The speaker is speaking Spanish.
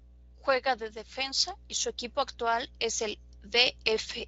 Juega de defensa y su equipo actual es el VfL